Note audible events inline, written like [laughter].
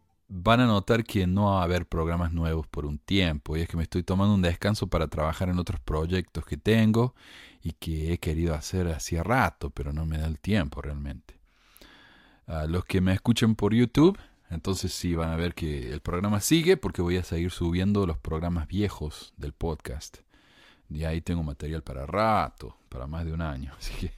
van a notar que no va a haber programas nuevos por un tiempo y es que me estoy tomando un descanso para trabajar en otros proyectos que tengo y que he querido hacer hacía rato, pero no me da el tiempo realmente. Ah, los que me escuchen por YouTube, entonces sí van a ver que el programa sigue porque voy a seguir subiendo los programas viejos del podcast. Y ahí tengo material para rato, para más de un año, [laughs] así que